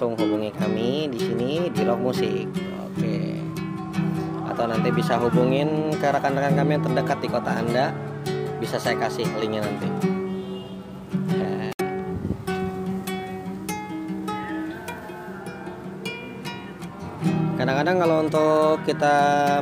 hubungi kami di sini di Rock Musik oke atau nanti bisa hubungin ke rekan-rekan kami yang terdekat di kota anda bisa saya kasih linknya nanti kadang-kadang kalau untuk kita